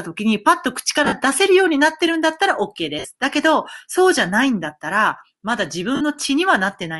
時にパッと口から出せるようになってるんだったら OK です。だけど、そうじゃないんだったら、まだ自分の血にはなってな